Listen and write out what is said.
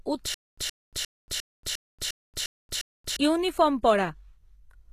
উত্সবমুখর uniform পরা